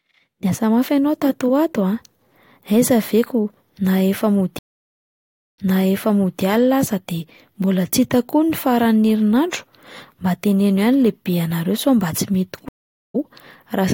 “Niasa mafy ianao tato ho ato a! Aiza ve koa na efa mody alina aza de mbola tsy hita koa ny faran'ny herinandro, mba teneno ihany ny lehibe anareo sao mba tsy mety Raha